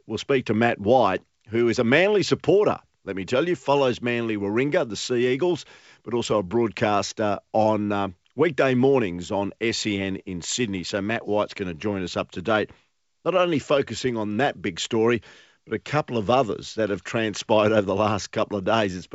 we'll speak to Matt White, who is a Manly supporter. Let me tell you, follows Manly Warringah, the Sea Eagles, but also a broadcaster on uh, weekday mornings on SEN in Sydney. So Matt White's going to join us up to date, not only focusing on that big story but a couple of others that have transpired over the last couple of days. It's